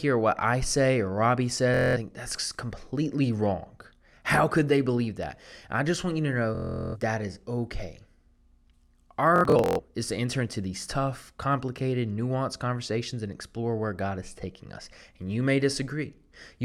hear what I say or Robby says think that's completely wrong. How could they believe that? And I just want you to know that is okay. Our goal is to enter into these tough, complicated, nuanced conversations and explore where God is taking us. And you may disagree. You